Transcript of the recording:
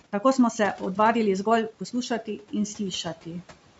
Tako smo se odvadili zgolj poslušati in slišati.